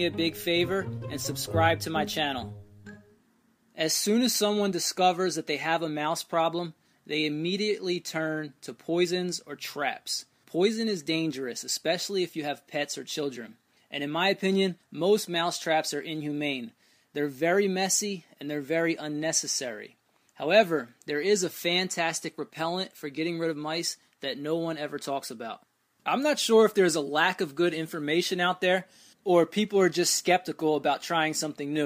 a big favor and subscribe to my channel. As soon as someone discovers that they have a mouse problem, they immediately turn to poisons or traps. Poison is dangerous, especially if you have pets or children. And in my opinion, most mouse traps are inhumane. They're very messy and they're very unnecessary. However, there is a fantastic repellent for getting rid of mice that no one ever talks about. I'm not sure if there's a lack of good information out there or people are just skeptical about trying something new.